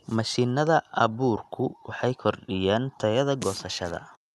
Mashiinada abuurku waxay kordhiyaan tayada goosashada.